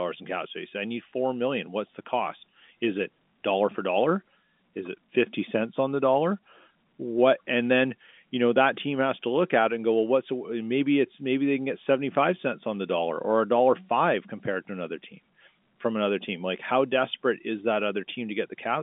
dollars in cap space. I need four million. What's the cost? Is it dollar for dollar? Is it fifty cents on the dollar? What and then you know that team has to look at it and go, well, what's maybe it's maybe they can get seventy five cents on the dollar or a dollar mm-hmm. five compared to another team from another team. Like how desperate is that other team to get the cap